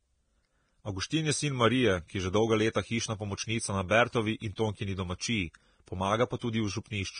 Avguštin je sin Marije, ki je že dolga leta hišna pomočnica na Bertovi in Tonkini domačiji, pomaga pa tudi v župnišču.